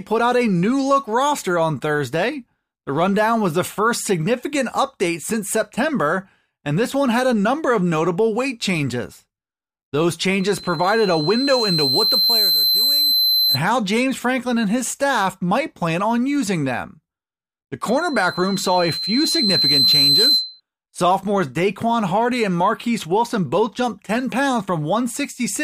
put out a new look roster on Thursday. The rundown was the first significant update since September, and this one had a number of notable weight changes. Those changes provided a window into what the players are doing and how James Franklin and his staff might plan on using them. The cornerback room saw a few significant changes. Sophomores Daequan Hardy and Marquise Wilson both jumped 10 pounds from 166